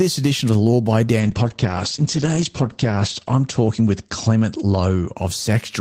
this edition of the Law by Dan podcast. In today's podcast, I'm talking with Clement Lo of Sachs